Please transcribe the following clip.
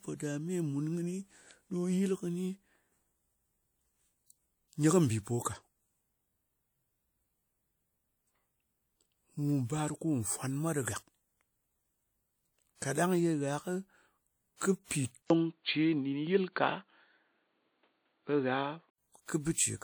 pò dame mun ɗo yɨul kɨni, nyɨ kɨ mbìpo ka. Mu bar ko nfwàn mwa ɗɨ gàk. Kaɗang ye gha kɨ pitong ce nɗin yɨl ka, ɓe gha kɨ bɨ ce